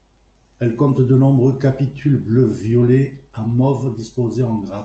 Elle compte de nombreux capitules bleu-violet à mauve disposés en grappes.